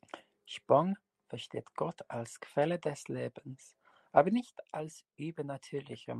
Spong versteht Gott als Quelle des Lebens, aber nicht als übernatürliche